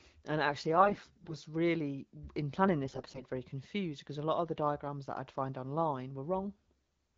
And actually, I was really in planning this episode very confused because a lot of the diagrams that I'd find online were wrong,